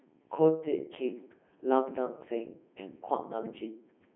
Ko Teck Kin Lim Nang Seng and Kuak Nam Jin